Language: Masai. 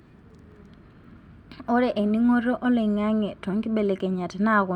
Ore eningoto oloingange toonkibelekenyat naa